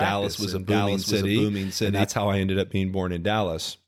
practice. And Dallas was a booming city, and that's how I ended up being born in Dallas.